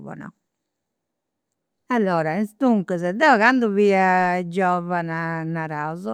giovana. Allora, duncas, deu candu fia giovana, naraus,